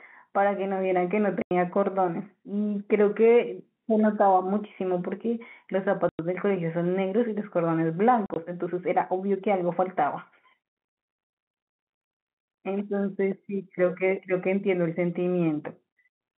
para que no vieran que no tenía cordones. Y creo que se notaba muchísimo porque los zapatos del colegio son negros y los cordones blancos, entonces era obvio que algo faltaba. Entonces sí, creo que, creo que entiendo el sentimiento.